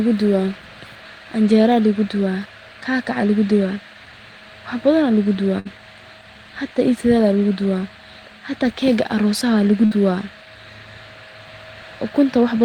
lagu dubaa, canjera ayaa lagu dubaa, wax badan ayaa lagu dubaa, ayada sideeda xitaa waa ladibaa, wax